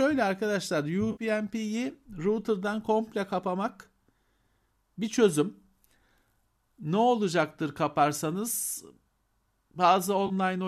şöyle arkadaşlar UPnP'yi router'dan komple kapamak bir çözüm. Ne olacaktır kaparsanız bazı online